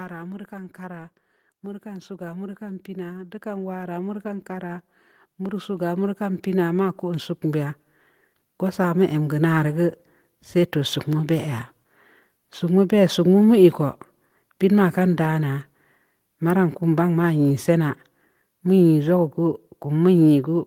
gwara mur kankara mur kan suuga mur kan pii na de kan gwar mur kan pii na mur kan suuga mur kan pii na mako su mbeya ku sa gue en gue na'a ru gue sai toh suu iin bə ya'a suunu bəa suunu ii ko bii ma kan dana'a maran kum ban ma yən suuna nii e roko kumu yəa gue